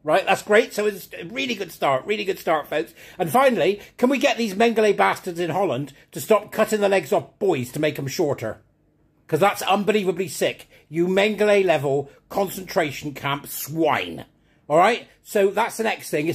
right? That's great. So it's a really good start, really good start, folks. And finally, can we get these Mengele bastards in Holland to stop cutting the legs off boys to make them shorter? Because that's unbelievably sick. You Mengele level concentration camp swine. All right? So that's the next thing is